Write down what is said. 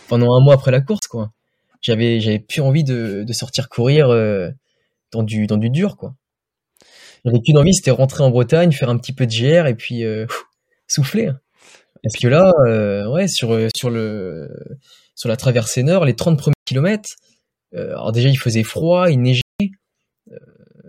pendant un mois après la course quoi. J'avais plus envie de, sortir courir dans du du dur quoi. J'avais qu'une envie, c'était rentrer en Bretagne, faire un petit peu de GR et puis souffler. Hein. Parce que là, euh, ouais, sur, euh, sur, le, sur la traversée nord, les 30 premiers kilomètres, euh, alors déjà il faisait froid, il neigeait, euh,